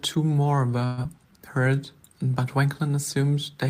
two more were heard but Wanklyn assumed they